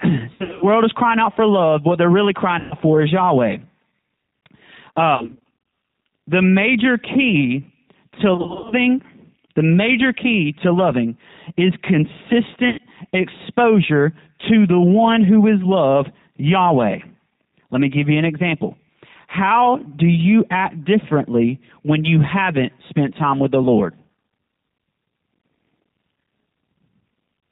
so the world is crying out for love. What they're really crying for is Yahweh. Um, the major key to loving, the major key to loving is consistent exposure to the one who is love, Yahweh. Let me give you an example. How do you act differently when you haven't spent time with the Lord?